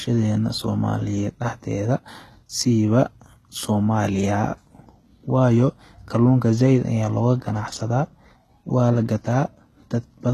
bulshadeena somaliyeed dhaxdeeda siiba Somalia ,waayo kalluunka zaaid ayaa looga ganacsadaa ,waa la gataa dad